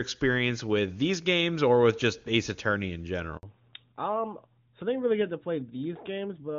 experience with these games or with just Ace Attorney in general? Um, so I didn't really get to play these games, but